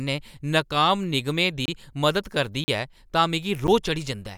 कन्नै नकाम निगमें दी मदद करदी ऐ तां मिगी रोह् चढ़ी जंदा ऐ।